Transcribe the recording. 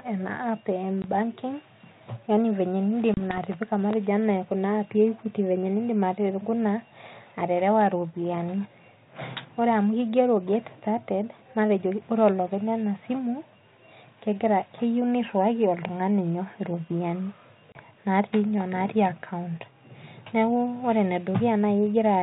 ena app M banking, anaa venye enindim atipika Kuna aapik e Equity, niindim aikuna aterewa iropiani. Ore amu keigero get started matejo ore olopeny Lena simu, keyou neiruwaki oltung'ani iropiani, natii akaount. Neaku ore ene dukuya naaji